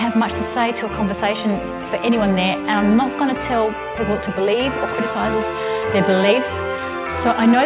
have much to say to a conversation for anyone there, and I'm not going to tell people what to believe or criticise their beliefs. So I know